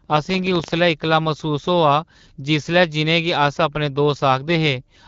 असेंगी उसलै इक्कला मसूस होआ जिसलै जि'नेंगी अस अपने दोस्त आखदे हे,